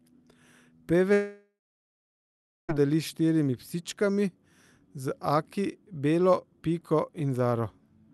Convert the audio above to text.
Pevec deli s štirimi psičkami, z Aki, Belo, Piko in Zaro.